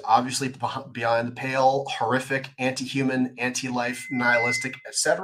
obviously beyond the pale, horrific, anti-human, anti-life, nihilistic, etc